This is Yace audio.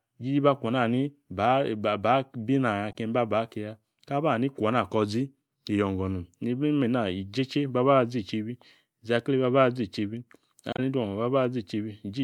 jini ba kwana ani baba bina ya keni baba kiya, kaba anib kwo̱ na ko̱ zi iyio̱ngo̱ nom. Nibi imme eena icheche baba azi echebi, izaklee baba azi echebi male endwo ma baba azi echebi